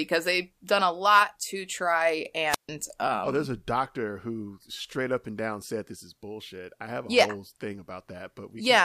because they've done a lot to try and. Um, oh, there's a doctor who straight up and down said this is bullshit. I have a yeah. whole thing about that, but we yeah.